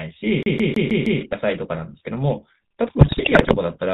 いし、野菜とかなんですけども、例えばシリアルとかだった